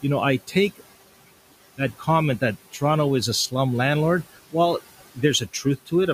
you know, I take that comment that Toronto is a slum landlord. Well, there's a truth to it,